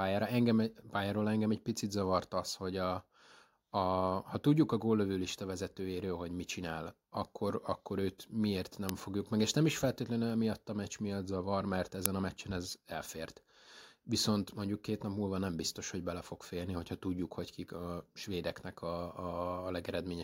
pályára. Engem, pályáról engem egy picit zavart az, hogy a, a, ha tudjuk a góllövő lista vezetőjéről, hogy mit csinál, akkor, akkor őt miért nem fogjuk meg, és nem is feltétlenül emiatt a meccs miatt zavar, mert ezen a meccsen ez elfért. Viszont mondjuk két nap múlva nem biztos, hogy bele fog férni, hogyha tudjuk, hogy kik a svédeknek a, a, a legeredményesebb